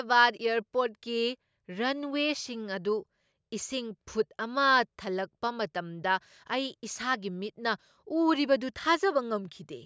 ꯑꯦꯌꯔꯄꯣꯔꯠꯀꯤ ꯔꯟꯋꯦꯁꯤꯡ ꯑꯗꯨ ꯏꯁꯤꯡ ꯐꯨꯠ ꯑꯃ ꯊꯜꯂꯛꯄ ꯃꯇꯝꯗ ꯑꯩ ꯏꯁꯥꯒꯤ ꯃꯤꯠꯅ ꯎꯔꯤꯕꯗꯨ ꯊꯥꯖꯕ ꯉꯝꯈꯤꯗꯦ